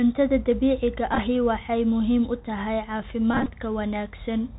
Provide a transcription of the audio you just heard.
Cuntada dabiiciga ahi waxay muhiim u tahay caafimaadka wanaagsan.